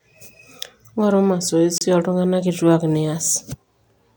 ng'oru masoezi ooltung'anak kituaak nias